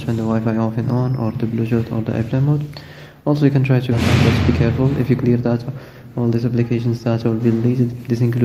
turn the Wi-Fi off and on or the Bluetooth or the airplane mode also you can try to but be careful if you clear data all these applications data will be deleted this includes